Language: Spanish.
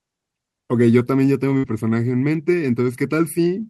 Ok, yo también ya tengo mi personaje en mente, entonces, ¿qué tal si,